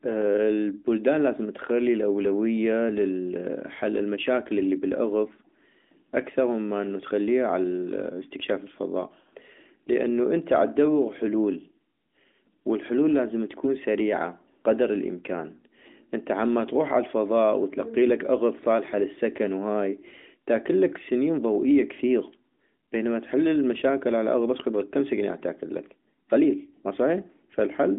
البلدان لازم تخلي الاولوية لل لحل المشاكل الي بالاغض اكثغ مما انو تخليها عال استكشاف الفضاء - لانو انت عدوغ حلول والحلول لازم تكون سريعة قدر الامكان، انت عما تغوح عالفضاء وتلقيلك اغض صالحة للسكن وهاي ، تاكلك سنين ضوئية كثيغ ،بينما تحل المشاكل عالاغض اشقد غد-كم سني غاح تاكلك ؟ قليل ما صحيح ؟ فالحل